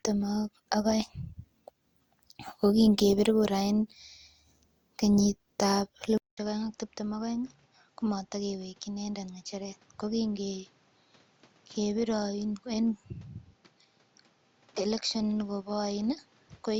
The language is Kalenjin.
ak oeng ko kin kebir kura en kenyit ab elipusiek oeng ak tiptem ak oeng ih komatakewekyi inendet ng'echeret ko kin kebire oin en election nikobo oin ih koib